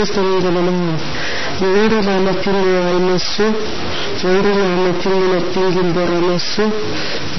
gerel teneng genemongea. Munge gerel rungama ping ngoal neng song, gerel rung ama ping geniong ping gel gimboro meng song,